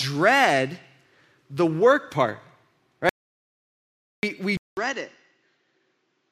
dread the work part, right? we, we dread it.